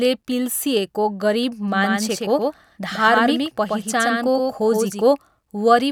पिल्सिएको गरिब मान्छेको धार्मिक पहिचानको खोजीको